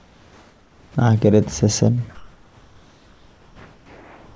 na keret iseseni,